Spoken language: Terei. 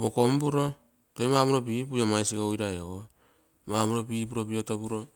kompuro toi maumoro pipui ama isigougirai ogo. Maumoro pipuro piotopuro